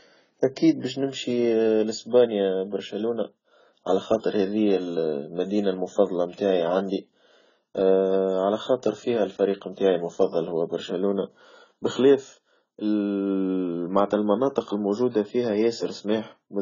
أكيد باش نمشي لأسبانيا برشلونة، على خاطر هاديا المدينة المفظلة متاعي عندي، على خاطر فيها الفريق نتاعي المفضل هو برشلونة، بخلاف ال معنتها المناطق الموجودة فيها ياسر سماح ولا